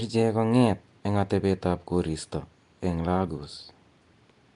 chegong'eet en atebtab koristo en lagos